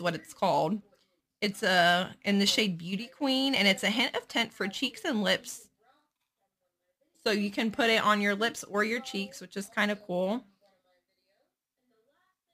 what it's called. It's a uh, in the shade Beauty Queen, and it's a hint of tint for cheeks and lips. So you can put it on your lips or your cheeks, which is kind of cool.